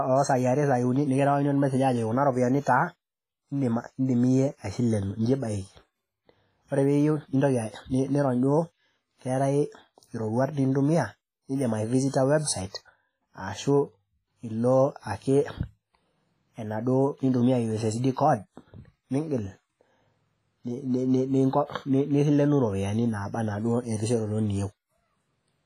osai are , ore sai uni ,nikirewakini ormesssage ajoki kuna ropiyiani taa indim iyie aisilenu, ninche ibaiki . Ore piyieu , nirony duo , keetae iroruat nintumia , nindim aivisita website ashu ilo ake nintumia ussd code, ningil , niselenu iropiyiani naba anaa inenkishooroto niyieu.